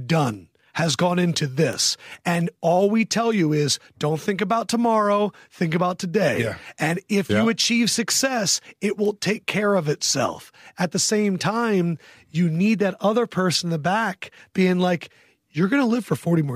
done has gone into this. And all we tell you is don't think about tomorrow, think about today. Yeah. And if yeah. you achieve success, it will take care of itself. At the same time, you need that other person in the back being like, you're going to live for 40 more